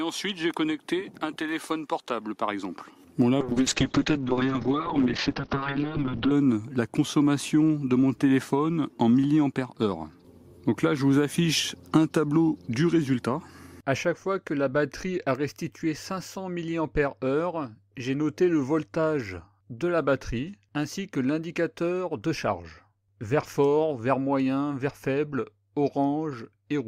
ensuite, j'ai connecté un téléphone portable par exemple. Bon là, vous risquez peut-être de rien voir, mais cet appareil-là me donne la consommation de mon téléphone en milliampères-heure. Donc là, je vous affiche un tableau du résultat. À chaque fois que la batterie a restitué 500 milliampères-heure, j'ai noté le voltage de la batterie ainsi que l'indicateur de charge. Vert fort, vert moyen, vert faible, orange et